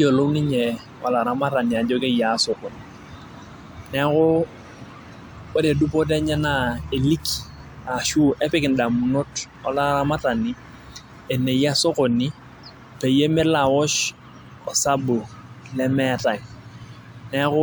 neyiolou ninye olaramatani ajoo keyiaa osokoni niaku koree dupoto enyee naa eliki arasho kepiik indamunot olaramatani eneyiaa sokoni peeyie meloo awuoshh osabu lemeata mpisai neaku